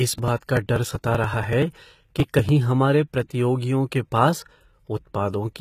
इस बात का डर सता रहा है कि कहीं हमारे प्रतियोगियों के पास उत्पादों